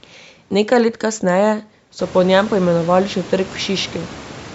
Nekaj let kasneje so po njem poimenovali še trg v Šiški.